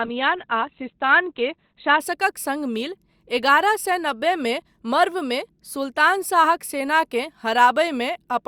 Bamiyan आ सिस्तान के शासकक सङ्ग मिल एगारह सए नब्बेमे मर्वमे सुल्तान शाहक सेनाँके हराबयमे